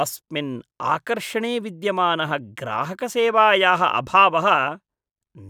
अस्मिन् आकर्षणे विद्यमानः ग्राहकसेवायाः अभावः